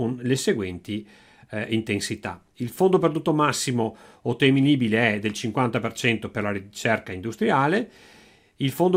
con le seguenti eh, intensità. Il fondo perduto massimo ottenibile è del 50% per la ricerca industriale, il fondo